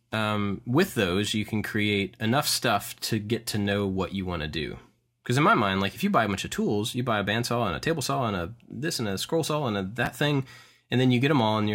um, with those, you can create enough stuff to get to know what you want to do. Because in my mind, like if you buy a bunch of tools, you buy a bandsaw and a table saw and a this and a scroll saw and a that thing, and then you get them all and you're